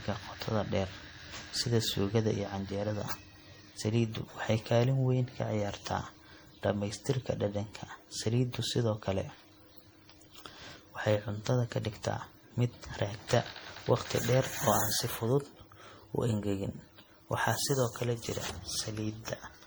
qotoda dheer sida suugada iyo canjeerada, saliiddu waxay kaalin weyn ka ciyaartaa dhameystirka dhadhanka. Saliiddu sidoo kale waxay cuntada ka dhigtaa mid raagta waqti dheer oo aan si fudud u engegin. Waxaa sidoo kale jira saliido